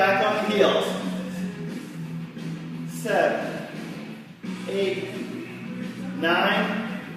back on the heels. Seven, eight, nine,